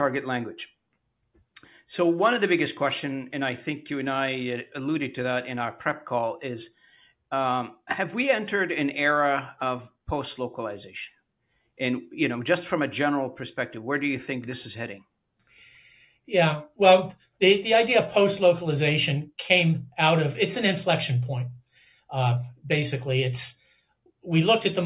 target language. So one of the biggest question, and I think you and I alluded to that in our prep call, is um, have we entered an era of post localization? And you know, just from a general perspective, where do you think this is heading? Yeah, well, the the idea of post localization came out of it's an inflection point. Uh, basically, it's we looked at the